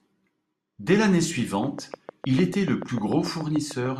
Dès l'année suivante, il était le plus gros fournisseur